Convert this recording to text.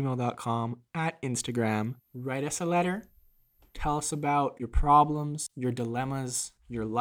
gmail.com, at Instagram. Write us a letter. Tell us about your problems, your dilemmas, your